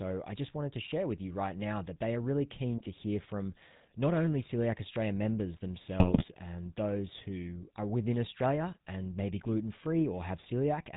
So I just wanted to share with you right now that they are really keen to hear from not only Coeliac Australia members themselves and those who are within Australia and maybe gluten free or have celiac